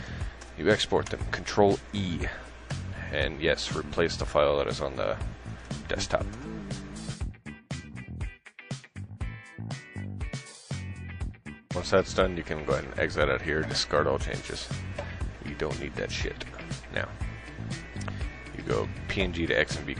you export them. Control E. And yes, replace the file that is on the desktop. Once that's done, you can go ahead and exit out here, discard all changes. You don't need that shit. Now, you go PNG to B